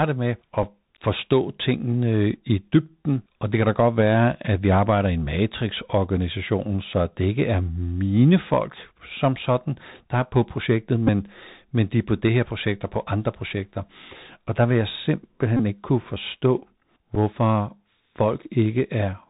med, og forstå tingene i dybden, og det kan da godt være, at vi arbejder i en matrixorganisation, så det ikke er mine folk som sådan, der er på projektet, men, men de er på det her projekt og på andre projekter. Og der vil jeg simpelthen ikke kunne forstå, hvorfor folk ikke er